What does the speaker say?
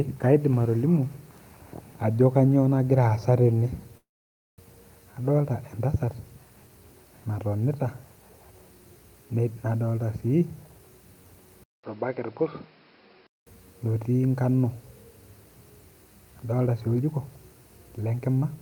kaidim atolimu ajo kainyoo nakira aasa tene, adolita entasat natonita, nadoolta sii orbaket lotii nganu, adoolta sii oljiko lenkima,